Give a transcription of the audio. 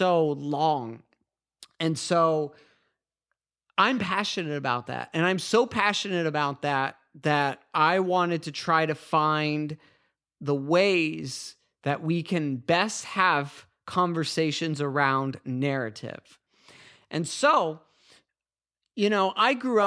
so long and so i'm passionate about that and i'm so passionate about that that i wanted to try to find the ways that we can best have conversations around narrative. And so, you know, I grew